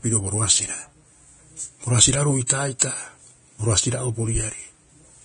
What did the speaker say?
piro bo roasira, bo roasira'oro oitaa'ita, bo roasira'oo bo riari